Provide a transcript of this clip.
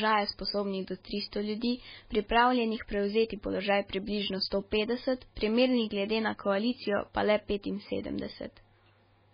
sposobnih do tristo ljudi, pripravljenih prevzeti položaj približno sto petdeset, primernih glede na koalicijo pa le petinsedemdeset.